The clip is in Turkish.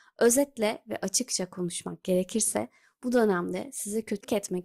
Özetle ve açıkça konuşmak gerekirse bu dönemde size kötülük etmek